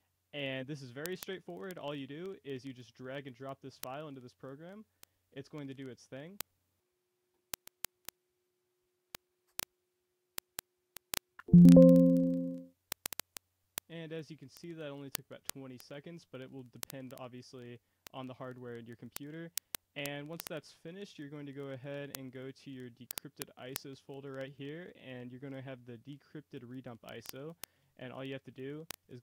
And this is very straightforward. All you do is you just drag and drop this file into this program. It's going to do its thing. And as you can see, that only took about 20 seconds, but it will depend obviously on the hardware in your computer. And once that's finished, you're going to go ahead and go to your decrypted ISOs folder right here, and you're going to have the decrypted redump ISO. And all you have to do is